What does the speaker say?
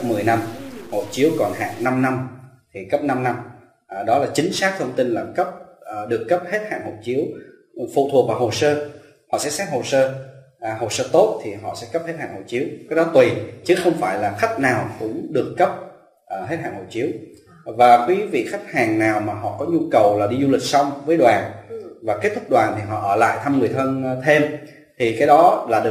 10 năm, ừ. hộ chiếu còn hạn 5 năm thì cấp 5 năm. À, đó là chính xác thông tin là cấp Ờ, được cấp hết hạn hộ chiếu ừ, phụ thuộc vào hồ sơ họ sẽ xét hồ sơ à, hồ sơ tốt thì họ sẽ cấp hết hạn hộ chiếu cái đó tùy chứ không phải là khách nào cũng được cấp à, hết hạn hộ chiếu và quý vị khách hàng nào mà họ có nhu cầu là đi du lịch xong với đoàn ừ. và kết thúc đoàn thì họ ở lại thăm người thân ờ, thêm thì cái đó là được